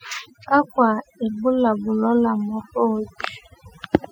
kakua irbulabol lolamorooj?